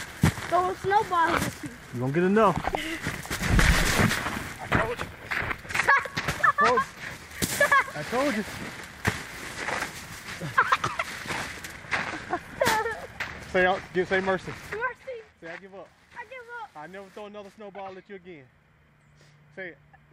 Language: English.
throwing snowballs at you. You gonna get enough. I told you. say, uh, give, say mercy. Mercy. Say, I give up. I give up. I never throw another snowball at you again. Say it.